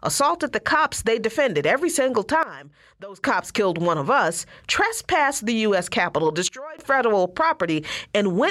assaulted the cops they defended every single time those cops killed one of us, trespassed the U.S. Capitol, destroyed federal property, and went